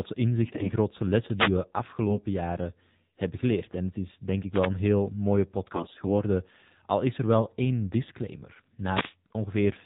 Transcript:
inzichten en grootste lessen die we afgelopen jaren hebben geleerd. En het is denk ik wel een heel mooie podcast geworden. Al is er wel één disclaimer. Na ongeveer